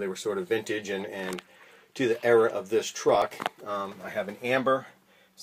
they were sort of vintage and, and to the era of this truck. Um, I have an amber